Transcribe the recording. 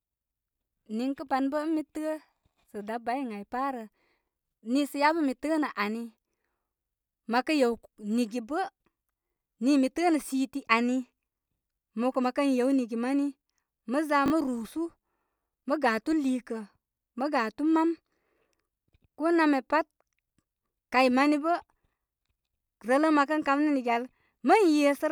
Niŋkə ban bə ən mi tāā' sə' dabai ən ai pa rə. Niisə yabə mi təə nə ani. Məkə yew nigi bə nii mi təə nə siti ani. Mo kə' mə kən yew nigi mani, mə zamə' rusu. Mə gafu lii kə', mə gatu mam. ko namya pat. Kaymani bə, rələ məkə kam nə nigi ali, mən yesərə